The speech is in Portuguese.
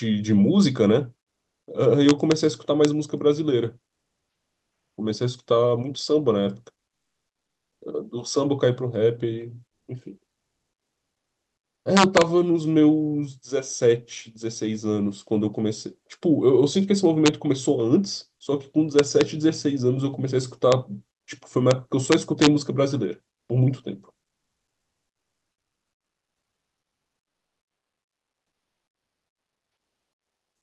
de, de música, né? Aí eu comecei a escutar mais música brasileira. Comecei a escutar muito samba na época. Do samba cair pro rap, e- enfim. É, eu tava nos meus 17 16 anos quando eu comecei. Tipo, eu, eu sinto que esse movimento começou antes, só que com 17 16 anos eu comecei a escutar. Tipo, foi uma época que eu só escutei música brasileira por muito tempo.